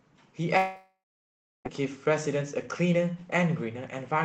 he give residents a cleaner and greener environment